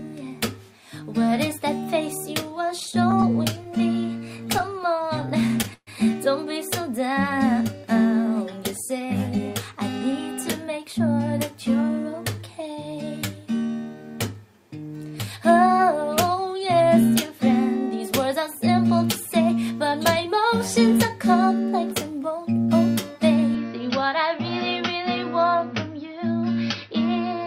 What is that face you are showing?